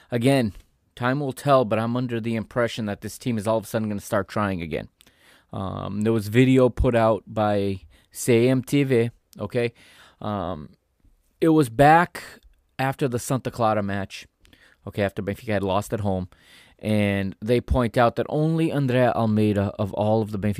Again, time will tell, but I'm under the impression that this team is all of a sudden going to start trying again. Um, there was video put out by CMTV. Okay. Um, it was back after the Santa Clara match. Okay. After Benfica had lost at home and they point out that only Andrea Almeida of all of the Benfica